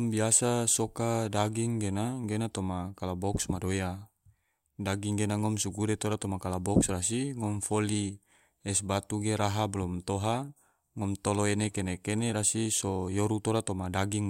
biasa soka daging gena toma kalabox madoya, daging gena ngom sgure toma kalabox rasi ngom foli es batu ge raha bolo romtoha ngom tolo ene kene-kene rasi so yoru tora toma daging